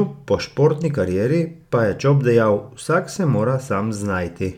po športni karieri pa je Čop dejal: "Vsak se mora sam znajti.